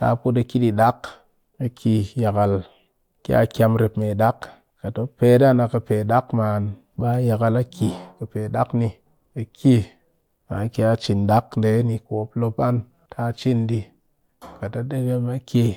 ta put a kɨ di yi dak a kɨ yakal ke kyam rep kyam rep mee dak kat mop pet an a kɨ pe dak man ba yakal ki kɨ pe dak ni, ba cin dak nde ni ku mop lop an ta cin di ba